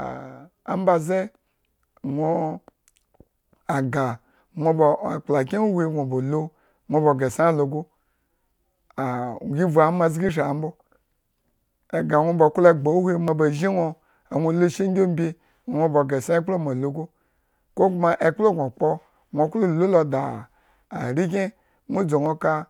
ah ambaze nwo, aga nwo obo akplakyen huhwi nwo ba lu nwo ba gresonye ah gi vu amma zga ishri ambo. Ega nwo ba klo gba uhwi mo ba zhin nwo lu la ishi ngi mbi nwo ba gresonyre ekpla moalu gu kokuma ekpla gno kpo, nwo lu lo daa arekyen nwo dzu nwo ka,